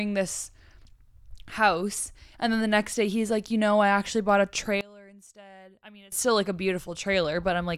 this house. And then the next day, he's like, you know, I actually bought a trailer instead. I mean, it's still like a beautiful trailer, but I'm like,